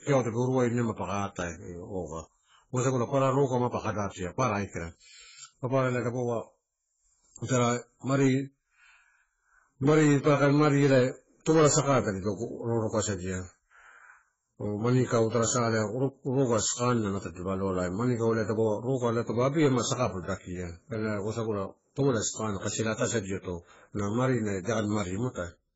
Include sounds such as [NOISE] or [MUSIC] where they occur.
kiau tape irua ma ine paka atai wasagula papara roga mapa kadadia papara aiakala. Papara dapau ta mari, mari papara kain mari elai torola sakai tadi roro gasadia. [HESITATION] manikau tara sa roga sakan tadipa aloalai roga taupe abeia ma saka polo dakia. Ela wasagula torola sakana kasi elai atai sadiato, na mari na idakain mari mu atai.